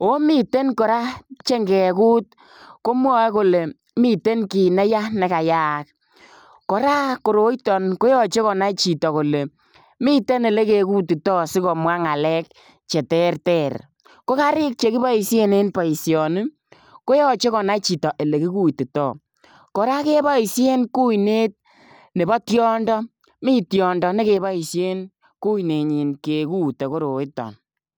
ako miten kora che ingekuut komwae kole miten kiit ne yaa nekayaayaak koroitoo ko yachei konai chitoo kole miten ele ke kutitai sigomwah ngalek che terter ko kariik che kibaisheen en boisioni ko koyachei konai chitoo ole kigutitai kora kebaisheen kuineet nebo tiondo Mii tiondo nekibaisheen guineey nyiin kegute koroitaan.